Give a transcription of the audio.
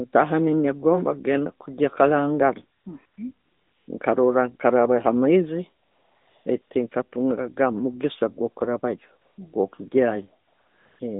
Ntaha nenegomba kugenda kugya kalangala nkarola nkaraba hamaiizi baitu tinkatungaga omukigisa gwo kurabayo, ogwokugyayo